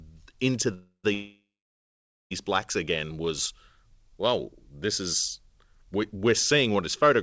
into these blacks again was, well, this is we're seeing what is photographed